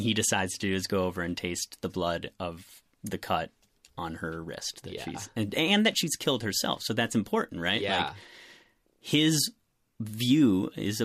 he decides to do is go over and taste the blood of the cut on her wrist that yeah. she's and, and, that she's killed herself. So that's important, right? Yeah. Like his view, his